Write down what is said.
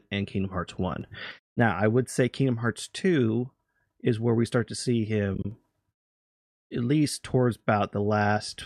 in Kingdom Hearts One. Now, I would say Kingdom Hearts Two is where we start to see him, at least towards about the last